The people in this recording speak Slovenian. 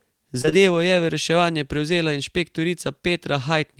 Zadevo je v reševanje prevzela inšpektorica Petra Hajtnik.